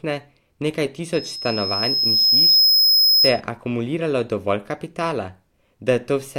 nekaj tisoč stanovanj in hiš, se je akumuliralo dovolj kapitala, da to vse